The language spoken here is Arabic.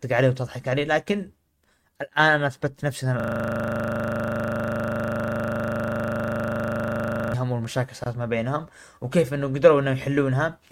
تطقطق عليه وتضحك عليه لكن الان انا اثبت نفسي انا ماضيهم والمشاكل صارت ما بينهم وكيف انه قدروا انهم يحلونها